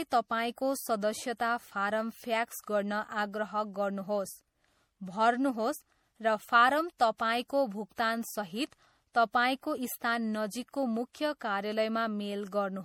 तपाईँको सदस्यता form fax गर्न आग्रह गर्नुहोस्, भर्नुहोस्, र फारम तपाईँको भुक्तानसहित तपाईँको स्थान नजिकको मुख्य कार्यालयमा मेल गर्नुहोस्।